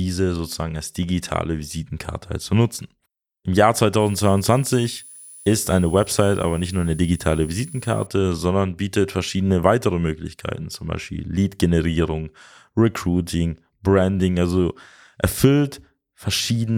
diese sozusagen als digitale Visitenkarte halt zu nutzen. Im Jahr 2022 ist eine Website aber nicht nur eine digitale Visitenkarte, sondern bietet verschiedene weitere Möglichkeiten, zum Beispiel Lead-Generierung, Recruiting, Branding, also erfüllt verschiedene